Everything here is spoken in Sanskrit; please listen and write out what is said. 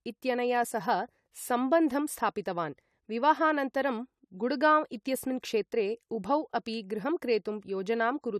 इत्यनया सह सम्बन्धं स्थापितवान्, विवाहानन्तरं गुडगांव इत्यस्मिन् क्षेत्रे उभौ अपि गृहं क्रेतुं योजनां कुरुतः।